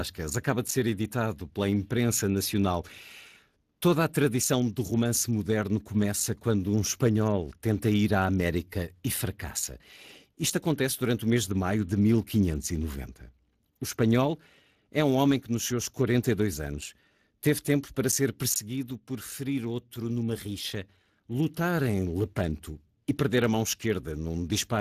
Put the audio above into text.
Vasquez, acaba de ser editado pela Imprensa Nacional. Toda a tradição do romance moderno começa quando um espanhol tenta ir à América e fracassa. Isto acontece durante o mês de maio de 1590. O espanhol é um homem que, nos seus 42 anos, teve tempo para ser perseguido por ferir outro numa rixa, lutar em Lepanto e perder a mão esquerda num disparo